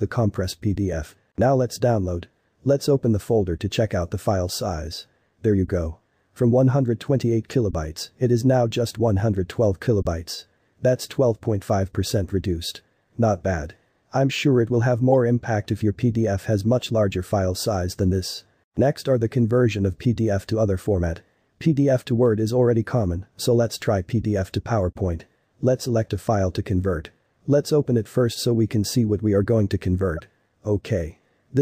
the compress PDF. Now let's download. Let's open the folder to check out the file size. There you go. From 128 kilobytes, it is now just 112 kilobytes. That's 12.5% reduced. Not bad. I'm sure it will have more impact if your PDF has much larger file size than this. Next are the conversion of PDF to other format. PDF to Word is already common, so let's try PDF to PowerPoint. Let's select a file to convert. Let's open it first so we can see what we are going to convert. Okay. This